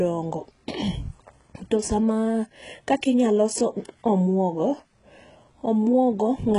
dongo. To kaka inya los omuogo, omuogo